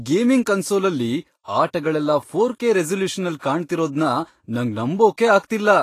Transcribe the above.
Gaming ಕನ್ಸೋಲಲ್ಲಿ ಆಟಗಳೆಲ್ಲ four K ರೆಸಲ್ಯೂಷನ್ನಲ್ ಕಾಣ್ತಿರೋದ್ನ ನಂಗ್ ನಂಬೋಕೆ ಆಗ್ತಿಲ್ಲ.